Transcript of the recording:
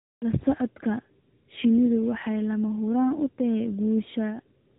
La socodka shinnidu waxay lama huraan u tahay guusha.